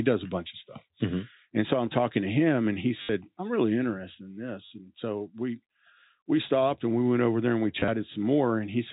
does a bunch of stuff. Mm-hmm. And so I'm talking to him, and he said, "I'm really interested in this." And so we we stopped and we went over there and we chatted some more. And he said,